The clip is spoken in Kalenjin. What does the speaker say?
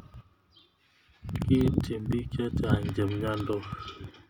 Kiitchin piik che chang' che miandos